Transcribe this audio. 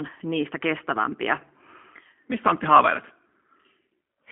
niistä kestävämpiä. Mistä Antti haaveilet?